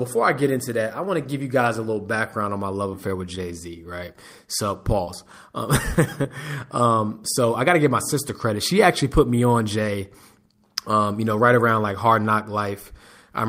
before I get into that, I want to give you guys a little background on my love affair with Jay Z, right? So pause. Um, um, so I got to give my sister credit. She actually put me on Jay. Um, you know, right around like Hard Knock Life. I